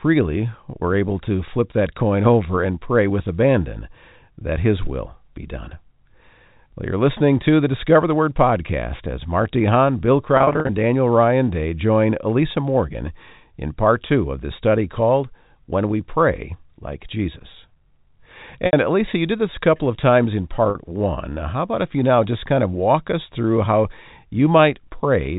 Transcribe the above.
freely we're able to flip that coin over and pray with abandon that His will be done. Well, you're listening to the Discover the Word podcast as Mart DeHaan, Bill Crowder, and Daniel Ryan Day join Elisa Morgan in part two of this study called When We Pray Like Jesus. And Lisa, you did this a couple of times in part one. How about if you now just kind of walk us through how you might pray